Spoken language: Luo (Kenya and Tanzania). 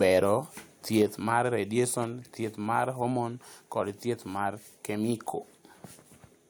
bero, thieth mar radiason, thieth mar homon, kod thieth mar kemiko.